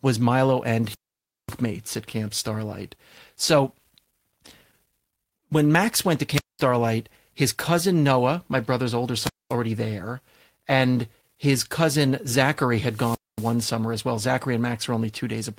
was Milo and bunkmates at Camp Starlight. So when Max went to Camp Starlight, his cousin Noah, my brother's older already there. And his cousin Zachary had summer as well. Zachary and Max were only two days